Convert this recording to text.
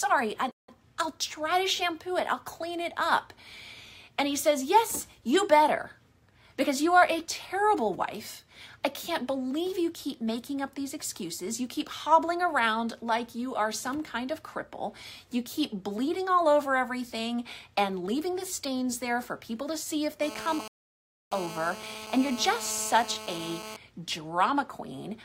sorry. I, I'll try to shampoo it. I'll clean it up. And he says, yes, you better because you are a terrible wife I can't believe you keep making up these excuses. You keep hobbling around like you are some kind of cripple. You keep bleeding all over everything and leaving the stains there for people to see if they come over. And you're just such a drama queen,